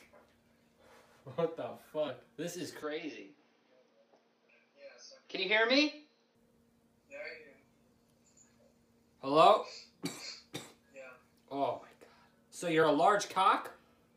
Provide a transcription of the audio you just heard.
What the fuck? This is crazy. Can you hear me? Hello? Yeah. Oh my god. So you're a large cock?